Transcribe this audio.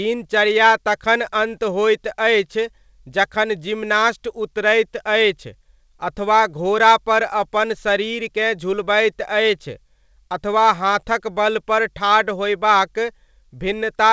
दिनचर्या तखन अन्त होइत अछि जखन जिम्नास्ट उतरैत अछि, अथवा घोड़ापर अपन शरीरकेँ झुलबैत अछि अथवा हाथक बलपर ठाढ़ होयबाक भिन्नताक